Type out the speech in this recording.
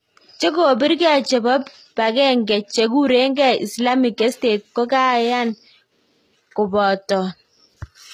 jekopirenge chepo pangenge chekurenge islamic state kokayan kopatan